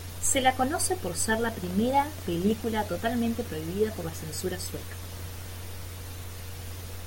Se la conoce por ser la primera película totalmente prohibida por la censura sueca.